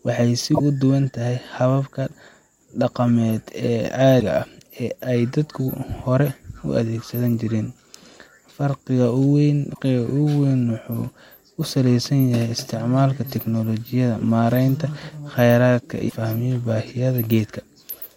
waxay sii ogadubantahy hababka damed ee cadiga ah ay dadka hore uadegsani jiren, firqiqa uweyn wuxu kusaleysanyahay istacmalka teknolojiyada, marentaa qeradka lofahme bahiyadka gedka,